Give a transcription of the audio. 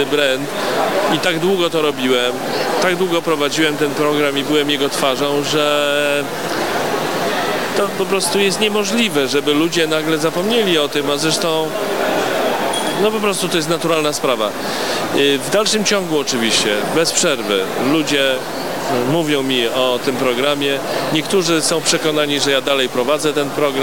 brand i tak długo to robiłem, tak długo prowadziłem ten program i byłem jego twarzą, że to po prostu jest niemożliwe, żeby ludzie nagle zapomnieli o tym, a zresztą no po prostu to jest naturalna sprawa. Y, w dalszym ciągu oczywiście, bez przerwy, ludzie mówią mi o tym programie. Niektórzy są przekonani, że ja dalej prowadzę ten program.